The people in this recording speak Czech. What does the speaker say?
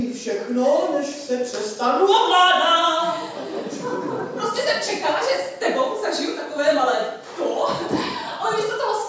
mi všechno, než se přestanu ovládat. Prostě jsem čekala, že s tebou